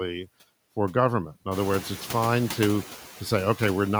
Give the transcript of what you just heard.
for government. In other words, it's fine to to say, okay, we're not